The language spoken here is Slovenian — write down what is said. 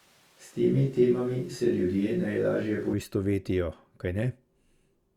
S temi temami se ljudje najlažje poistovetijo, kajne?